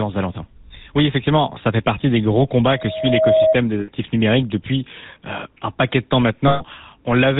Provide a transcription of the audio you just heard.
Valentin. Oui, effectivement, ça fait partie des gros combats que suit l'écosystème des actifs numériques depuis un paquet de temps maintenant on l'avait,